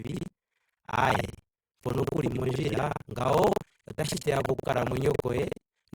yevi. aaye mpono kuli mondjila. ngawo otashi teyapo oku kalamwenyo koye